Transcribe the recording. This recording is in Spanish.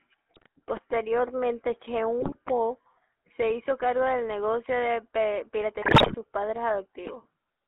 Posteriormente Cheung Po se hizo cargo del negocio de piratería de sus padres adoptivos.